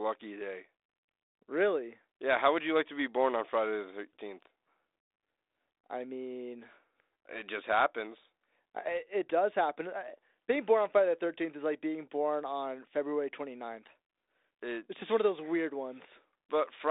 lucky day. Really? Yeah. How would you like to be born on Friday the Thirteenth? I mean, it just happens. I, it does happen. being born on Friday the Thirteenth is like being born on February 29th. It, it's just one of those weird ones. But Friday,